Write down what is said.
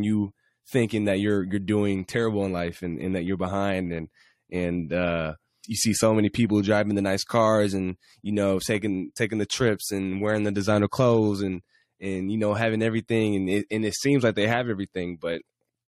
you thinking that you're you're doing terrible in life and, and that you're behind and and uh, you see so many people driving the nice cars and you know taking taking the trips and wearing the designer clothes and and you know having everything and it, and it seems like they have everything but